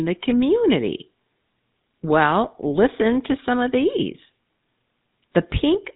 the community? Well, listen to some of these. The Pink